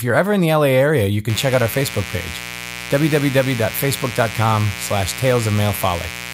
you're ever in the LA area, you can check out our Facebook page. www.facebook.com slash tales of male folly